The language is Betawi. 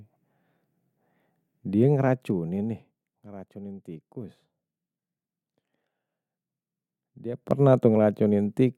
die ngeracunin nih. Ngeracunin tikus. Dia pernah tuh ngeracunin